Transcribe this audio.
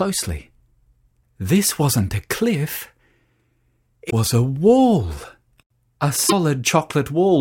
closely. This wasn't a cliff. was a wall. A solid chocolate wall